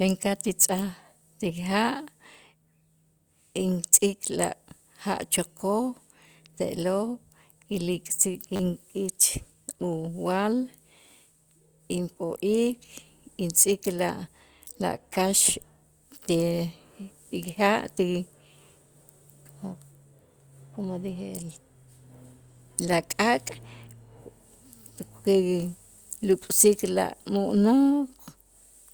inka'aj ti tz'aj ti ja' intz'ik la ja' chokoj te'lo' y lik'sik inkich uwaal inp'o'ik intz'ik la- la kax ti- ti ja' ti como dije la k'aak' luk'sik la mo'nok